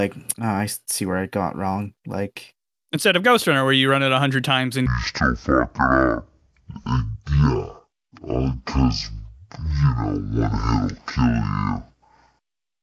like, oh, I see where I got wrong. Like instead of Ghost Runner, where you run it a hundred times and you still fuck it up. It, yeah, because uh, you know one hit'll kill you.